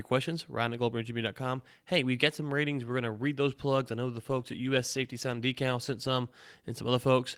questions, Ryan at globalenergyme.com. Hey, we've got some ratings. We're going to read those plugs. I know the folks at US Safety Sound Decal sent some and some other folks.